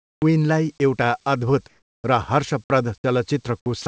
क्विइनलाई एउटा अद्भुत र हर्षप्रद चलचित्रको